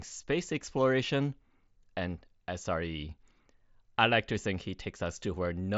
space exploration and SRE. I like to think he takes us to where no